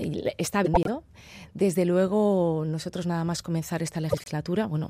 está viendo. Desde luego, nosotros nada más comenzar esta legislatura, bueno,